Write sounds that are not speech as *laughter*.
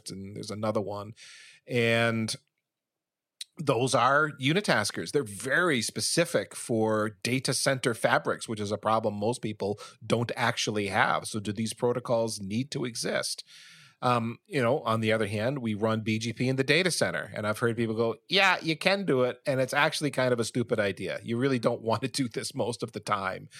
and there's another one. And those are unitaskers. They're very specific for data center fabrics, which is a problem most people don't actually have. So, do these protocols need to exist? Um, you know, on the other hand, we run BGP in the data center, and I've heard people go, "Yeah, you can do it," and it's actually kind of a stupid idea. You really don't want to do *laughs* this most of the time.